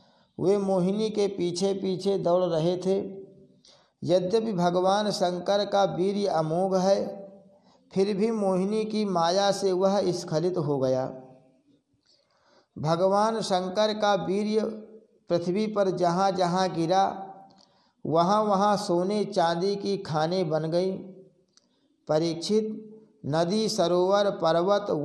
वे मोहिनी के पीछे पीछे दौड़ रहे थे यद्यपि भगवान शंकर का वीर्य अमोघ है फिर भी मोहिनी की माया से वह स्खलित हो गया भगवान शंकर का वीर्य पृथ्वी पर जहाँ जहाँ गिरा वहाँ वहाँ सोने चांदी की खाने बन गई परीक्षित नदी सरोवर पर्वत